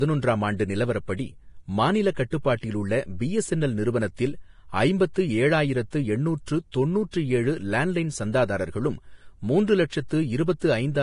பதினொன்று ஆம் ஆண்டு நிலவரப்படி மாநில கட்டுப்பாட்டில் உள்ள பிஎஸ்என்எல் நிறுவனத்தில் ஐம்பத்து ஏழாயிரத்து எண்ணூற்று தொண்ணுற்று ஏழு லேண்ட் லைன் சந்தாதாரர்களும் மூன்று லட்சத்து இருபத்து